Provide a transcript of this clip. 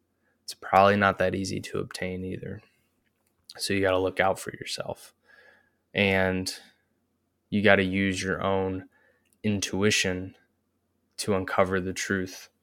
It's probably not that easy to obtain either. So you got to look out for yourself. And you got to use your own intuition to uncover the truth